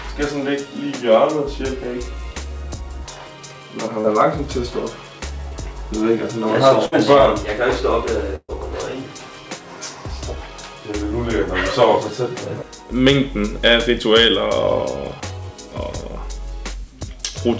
Skal sådan lidt lige i hjørnet cirka, ikke? Når han er langsomt til at stå op. Jeg ved ikke, altså når man jeg har to børn... Jeg kan ikke stå op, jeg sover på noget, ikke? Det er lidt ulækkert, når man sover så tæt. Mængden af ritualer og